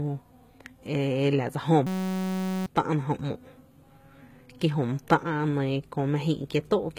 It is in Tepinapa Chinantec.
e la dsa jö tá’ na jö ‘moo, kí jö my tä’ na mⱥ jíí’ kiéé’ tóó’ ba